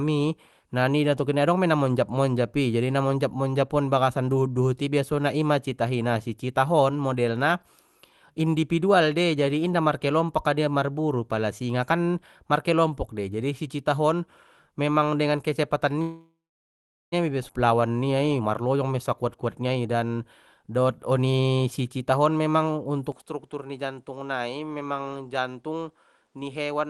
rami na nida tokinnai adong mei na monjap monjap i jadi na monjap monjapon i bagasan duhut duhuti biasona ima citah i na si citah on modelna individual dei jadi inda markelompok adi marburu pala singa kan markelompok dei jadi si citah on, memang dengan kecepatan nia mei biasona lawan nia i marlojong mei sakuat kuat nia i dan dot oni si citah on memang untuk struktur ni jantung nai memang jantung ni hewan na